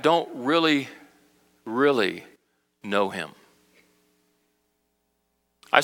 don't really, really know Him. I